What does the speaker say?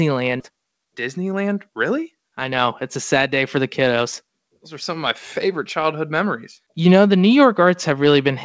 Disneyland Disneyland? Really? I know. It's a sad day for the kiddos. Those are some of my favorite childhood memories. You know, the New York arts have really been